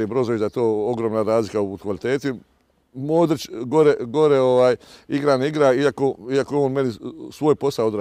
Brozović, da je to ogromna razlika u kvaliteti. Modrić gore, gore ovaj, igra ne igra, iako, iako on meni svoj posao odradi.